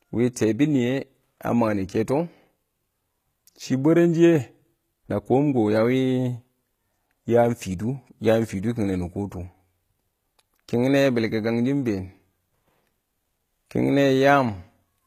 wɪ tɛɛbɪn nɪyɛ a mang nɪ kɛtɔ shɪ, bwɛrɛnshɪyɛ, na koom-koom a wɪ yaam fɪdʊ, yaam fɪdʊ kɪngnɛ nɪ kɔtʊ, kɪngnɛ bɪlkɪkang shɪ ɪng been, kɪngnɛ yaan